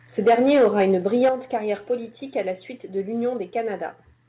Ce dernier aura une brillante carrière politique à la suite de l'union des Canada.